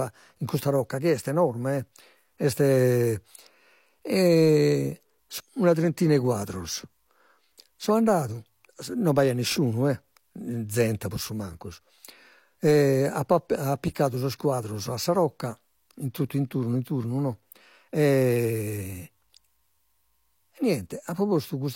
in custa rocca chi est enorme, est una trintina 'e quadros, so andadu, non b'aiat nisciunu e, zente pro su mancus, e apo ap- appiccadu sos quadros a sa rocca in totu intundu intundu no, niente, apo postu,